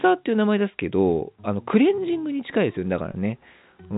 ザーっていう名前ですけどあのクレンジングに近いですよねだからね。う